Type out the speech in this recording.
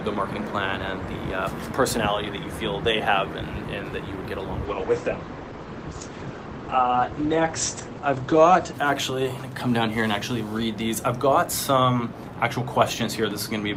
the marketing plan and the uh, personality that you feel they have and, and that you would get along well with them. Uh, next, I've got actually, come down here and actually read these. I've got some actual questions here. This is going to be